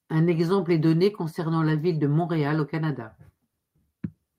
Un exemple est donné concernant la ville de Montréal au Canada.